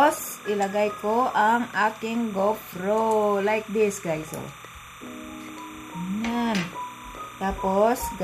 ilagay ko ang aking GoPro. Like this, guys. Oh. Tapos,